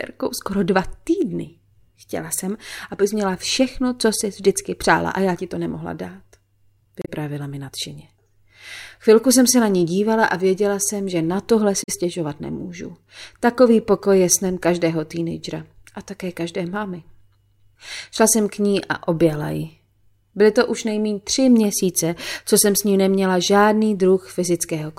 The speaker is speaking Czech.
skoro dva týdny. Chtěla jsem, abys měla všechno, co jsi vždycky přála a já ti to nemohla dát, vyprávila mi nadšeně. Chvilku jsem se na ní dívala a věděla jsem, že na tohle si stěžovat nemůžu. Takový pokoj je snem každého teenagera a také každé mámy. Šla jsem k ní a objala ji. Byly to už nejméně tři měsíce, co jsem s ní neměla žádný druh fyzického